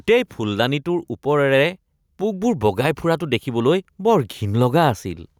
গোটেই ফুলদানিটোৰ ওপৰেৰে পোকবোৰ বগাই ফুৰাটো দেখিবলৈ বৰ ঘিণ লগা আছিল।